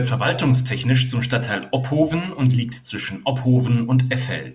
verwaltungstechnisch zum Stadtteil Ophoven und liegt zwischen Ophoven und Effeld.